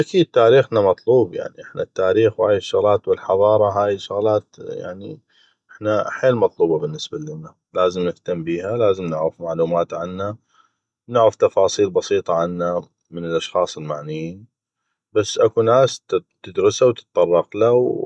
اكيد تاريخ مطلوب يعني احنا التاريخ والحضاره وهاي الشغلات احنا حيل مطلوبه بالنسبه النا لازم نعغف معلومات عنا نعغف تفاصيل عنهمن الاشخاص المعنيين بس اكو ناس تدرسه وتتطرقله